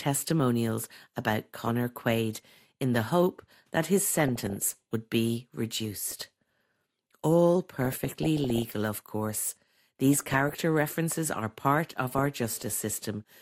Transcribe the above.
testimonials about Connor Quaid in the hope that his sentence would be reduced. All perfectly legal, of course. These character references are part of our justice system,